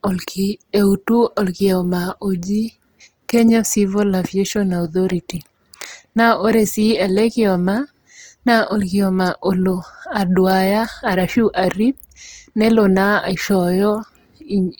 eutu olkioma oji Kenya civil aviation authority. Naa ore sii ele kioma, naa olkioma olo aduaya arashu arip, nelo naa aishooyo